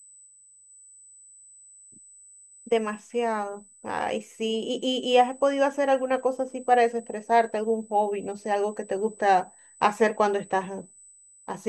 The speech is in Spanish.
Demasiado. Ay, sí. ¿Y, y, y has podido hacer alguna cosa así para desestresarte, algún hobby, no sé, algo que te gusta hacer cuando estás